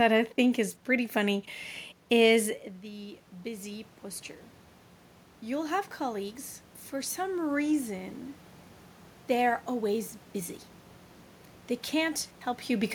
that I think is pretty funny is the busy posture. You'll have colleagues, for some reason, they're always busy. They can't help you because